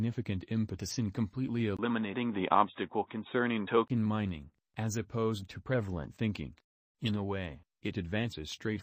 significant impetus in completely eliminating the obstacle concerning token mining, as opposed to prevalent thinking. In a way, it advances